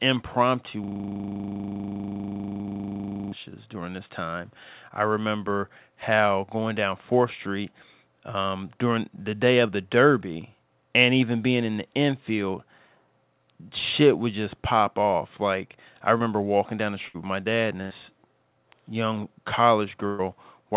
impromptu washes during this time. I remember how going down 4th Street um, during the day of the Derby and even being in the infield, shit would just pop off. Like I remember walking down the street with my dad and this young college girl,